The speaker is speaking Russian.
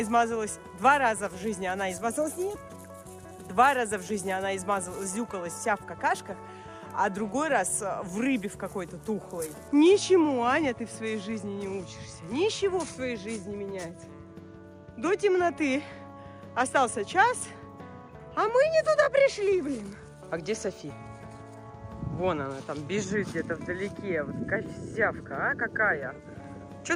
измазалась, два раза в жизни она измазалась, нет. Два раза в жизни она измазалась, зюкалась вся в какашках, а другой раз э, в рыбе в какой-то тухлой. Ничему, Аня, ты в своей жизни не учишься. Ничего в своей жизни менять. До темноты. Остался час, а мы не туда пришли, блин. А где Софи? Вон она там бежит где-то вдалеке. Вот козявка, а какая? Что